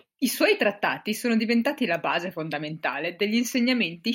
I suoi trattati sono diventati la base fondamentale degli insegnamenti